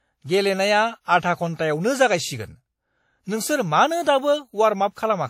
गेलेनाया आधा घन्टायावनो जागायसिगोन। नोंसोर मानो दाबो वार्मआप खालामाखै?